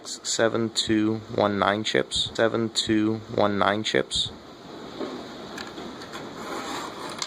Seven, two, one, nine chips.